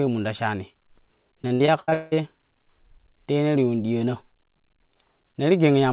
miin ta shaani. Nen ti ya kaa to, tee ne ti yun diyana. Ne ti geng